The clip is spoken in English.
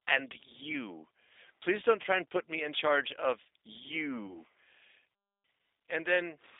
and you. Please don't try and put me in charge of you. And then